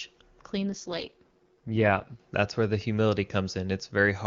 clean the slate. Yeah, that's where the humility comes in. It's very